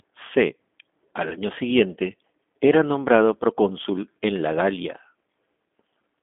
C.. Al año siguiente era nombrado procónsul en la Galia.